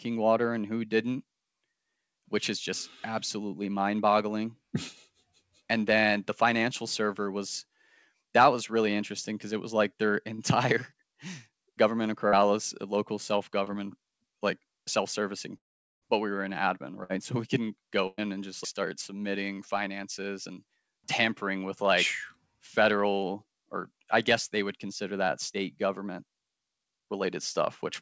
water and who didn't, which is just absolutely mind boggling. and then the financial server was that was really interesting because it was like their entire government of Kerala's, local self government, like self servicing but we were in admin, right? So we can go in and just start submitting finances and tampering with like federal or I guess they would consider that state government related stuff, which